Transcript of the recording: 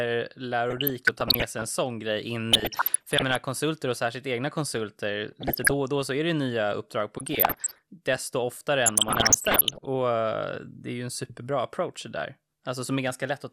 superlärorikt att ta med sig en sån grej in i... För jag menar, konsulter och särskilt egna konsulter, lite då och då så är det nya uppdrag på G. Desto oftare än om man är anställd. Och eh, det är ju en superbra approach det där. Alltså som är ganska lätt att